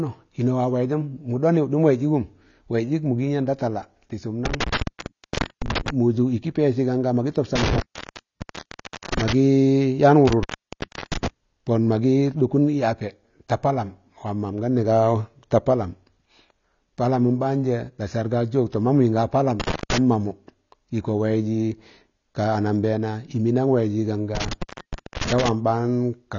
ɗọnọ ịnọ wa waịzụn mụ ɗọnị ɗụm waịz ịgụm waịz ịk mụ gan yan da talla tị sụm nan? mụ jụ ịkị pẹsi ganga magị tọb san magị yaan wụrụm pọ magị ɗọkụm ị apẹ ta palam wan man gan nẹ gaa ta palam palamụm ɓaanjẹ lasaar ga jọkẹ tọ mammụ mịn ga palam mamụ ịkọ waịzị kị anambẹẹna ị mịnaam waịz ga ga wam baan ka